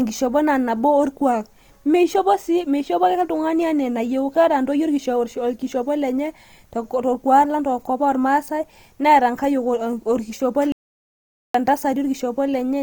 enkishopo naa nabo orkuak, meishop ake oltungani anaa enayieu, amu keeta ntotie orkishopo leye, torkuaak lang'te nkop ooormaasae, neeta nkayiok orkishopo ntasati orkishopo lenye,